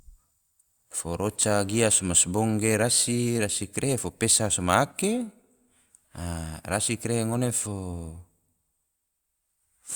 fo roca gia soma sabong ge rasi, rasi karehe fo pesa soma ake, a rasi karehe ngone fo